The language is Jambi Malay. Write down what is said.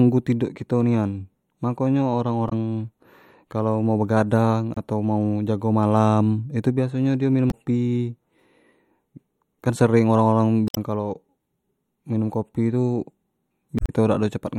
ganggu kito tiduk nian, mako nyo orang orang kalo mau begadang atau kalo mau jago malam itu biaso nyo dio minum kopi kans erring orang orang kalo minum kopi tu kito dak ado cepat